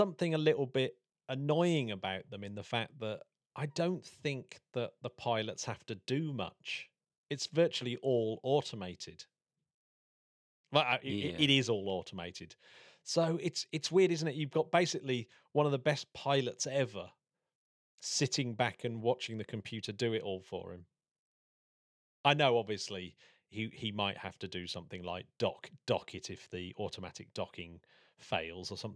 something a little bit annoying about them in the fact that I don't think that the pilots have to do much. It's virtually all automated. Well, it, it is all automated. So it's it's weird, isn't it? You've got basically one of the best pilots ever sitting back and watching the computer do it all for him. I know, obviously, he he might have to do something like dock dock it if the automatic docking fails or something